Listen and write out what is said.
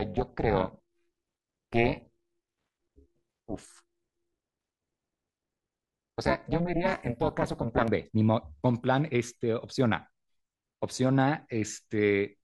yo creo que, uff, o sea, yo me iría en todo caso con plan B, ni mo- con plan este, opción A. Opción A, este,